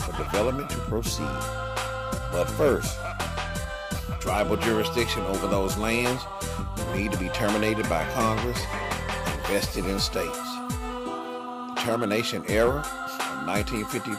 for development to proceed. But first, tribal jurisdiction over those lands would need to be terminated by Congress and vested in states. Termination Era, 1953